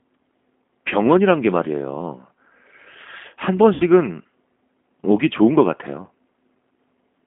병원이란 게 말이에요. 한 번씩은 오기 좋은 것 같아요.